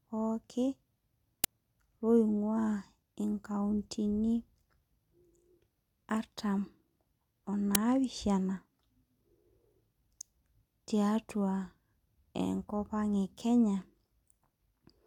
pooki oinguaa enkauntini artam onaapishana tiatua enkopang ekenya,